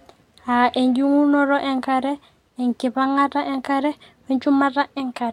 aa ejing'unoto enkare, enkipang'ata enkare, we nchumata enkare